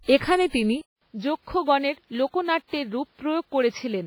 এখানে তিনি যক্ষগনের লোকনাট্যের রূপ প্রয়োগ করেছিলেন।